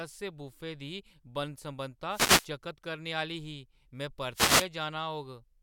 मत्स्य buffet दी बन्न-सबन्नता चकत करने आह्‌ली ही! मैं परतियै जाना होग।